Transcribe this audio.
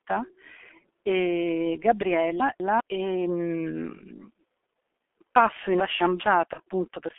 e Gabriella, e mh, mhmm, passo in ambasciata appunto per